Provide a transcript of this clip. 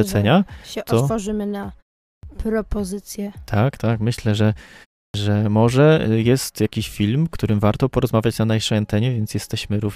polecenia? Się to... otworzymy na propozycje. Tak, tak. Myślę, że że może e, jest jakiś film, którym warto porozmawiać na naszej antenie, więc jesteśmy